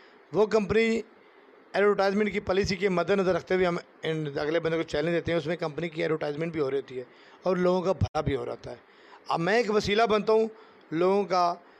वो company advertisement की policy के मद्देनज़र रखते हुए हम अगले बंदे को चैलेंज देते हैं उसमें कंपनी की एडवर्टाइजमेंट भी हो रही होती है और लोगों का भला भी हो रहा है अब मैं एक वसीला बनता हूँ लोगों का